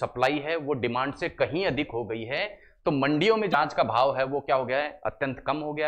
supply है वो demand से कहीं अधिक हो गई है तो मंडियों में प्याज का भाव है वो क्या हो गया है अत्यंत कम हो गया